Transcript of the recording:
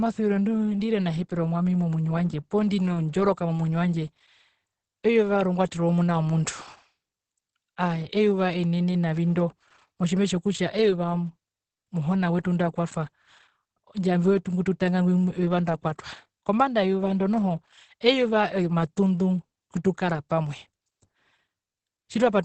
romasuviro ndiri enahepero kwami momomwinyo wandje poo ndino ndjoroka momumwinyo wandje eyuva rongatero yomuna womundu, aaee eyuva enene navi ndo motjimbe tjokutja eyuva muhona wetu ndakwatwa ndjambi wetu ngututanga ngwi eyuva ndakwatwa, kombanda yeyuva ndo noho eyuva omatundu ngutukara pamwe tjitwapata